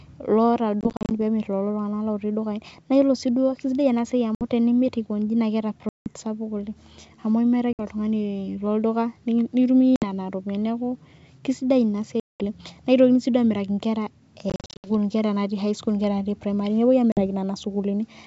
naa kisidai amu tenimir naa keeta profit sapuk niaku kisidai inasiai oleng', neitokini amiraki nkera natii